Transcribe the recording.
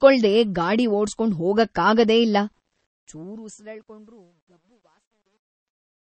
ಮುಚ್ಕೊಳ್ದೇ ಗಾಡಿ ಓಡ್ಸ್ಕೊಂಡ್‌ ಹೋಗಕ್ಕಾಗದೇ ಇಲ್ಲ. ಚೂರ್ ಉಸ್ರೆಳ್ಕೊಂಡ್ರೂ ಗಬ್ಬು ವಾಸ್ನೆಗೆ ವಾಂತಿನೇ